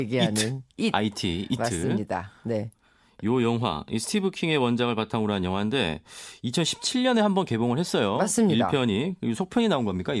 얘기하는 IT. IT. 맞습니다. 네. 요 영화 이 스티브 킹의 원작을 바탕으로 한 영화인데 2017년에 한번 개봉을 했어요. 맞습니다. 1편이 속편이 나온 겁니까